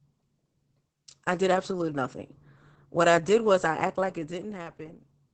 I did absolutely nothing. What I did was I act like it didn't happen.